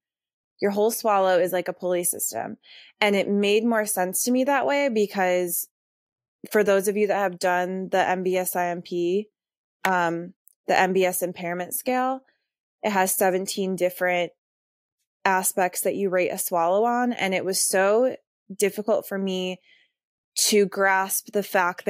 Your whole swallow is like a pulley system. And it made more sense to me that way because for those of you that have done the MBSIMP, um, the MBS impairment scale, it has 17 different aspects that you rate a swallow on. And it was so difficult for me to grasp the fact